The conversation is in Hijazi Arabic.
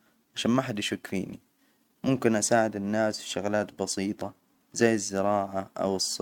عشان ما حد يشك فيني، ممكن أساعد الناس في شغلات بسيطة زي الزراعة أو الصيد،